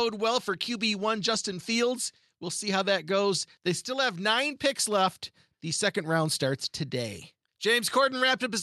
bode well for QB1 Justin Fields. We'll see how that goes. They still have nine picks left. The second round starts today. James Corden wrapped up his